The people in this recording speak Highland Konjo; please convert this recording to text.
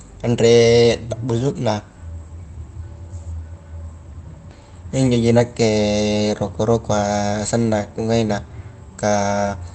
anre pa'bulluna injoji nakke roko-rokoa sanna ku ngai na kah